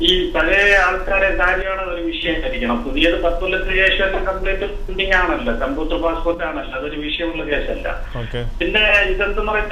ഈ പഴയ ആൾക്കാരെ കാര്യമാണ് അതൊരു വിഷയം ആയിരിക്കണം പുതിയത് പത്ത് കൊല്ലത്തിന് ശേഷം കംപ്ലീറ്റ് പ്രിന്റിംഗ് ആണല്ലോ കമ്പ്യൂട്ടർ പാസ്പോർട്ട് ആണല്ലോ അതൊരു വിഷയമുള്ള കേസല്ല പിന്നെ ഇതെന്ന് പറയുമ്പോൾ